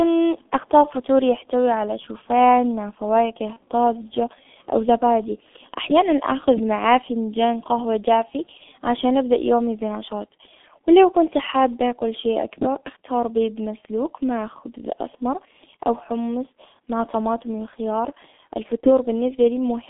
اختار فطور يحتوي على شوفان مع فواكه طازجة او زبادي احيانا اخذ معاه فنجان قهوة دافي عشان ابدأ يومي بنشاط. ولو كنت حابة أكل شي اكثر اختار بيض مسلوق مع خبز اسمر او حمص مع طماطم وخيار الفطور بالنسبة لي مهم